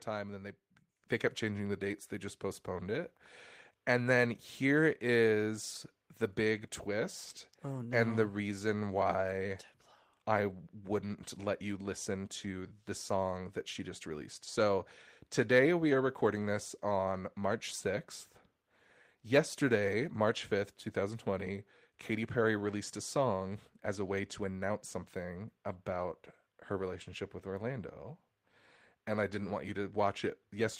time. And then they they kept changing the dates. They just postponed it. And then here is the big twist oh, no. and the reason why I wouldn't let you listen to the song that she just released. So today we are recording this on March 6th. Yesterday, March 5th, 2020, Katy Perry released a song as a way to announce something about her relationship with Orlando. And I didn't want you to watch it